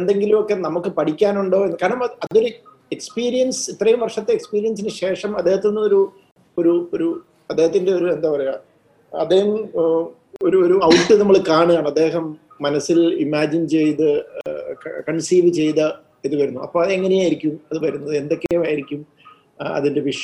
എന്തെങ്കിലുമൊക്കെ നമുക്ക് പഠിക്കാനുണ്ടോ എന്ന് കാരണം അതൊരു എക്സ്പീരിയൻസ് ഇത്രയും വർഷത്തെ എക്സ്പീരിയൻസിന് ശേഷം അദ്ദേഹത്തിൽ നിന്ന് ഒരു ഒരു അദ്ദേഹത്തിന്റെ ഒരു എന്താ പറയുക അദ്ദേഹം ഒരു ഒരു ഔട്ട് നമ്മൾ കാണുകയാണ് അദ്ദേഹം മനസ്സിൽ ഇമാജിൻ ചെയ്ത് കൺസീവ് ചെയ്ത ഇത് വരുന്നു അപ്പോൾ അതെങ്ങനെയായിരിക്കും അത് വരുന്നത് എന്തൊക്കെയായിരിക്കും അതിന്റെ